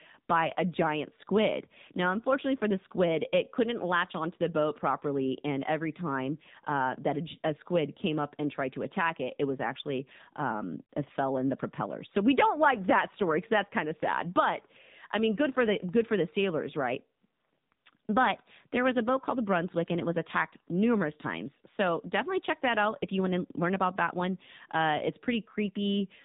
by a giant squid. Now, unfortunately for the squid, it couldn't latch onto the boat properly. And every time uh, that a, a, squid came up and tried to attack it, it was actually, um, it fell in the propeller. So we don't like that story because that's kind of sad. But I mean, good for the good for the sailors, right? But there was a boat called the Brunswick and it was attacked numerous times. So definitely check that out if you want to learn about that one. Uh, it's pretty creepy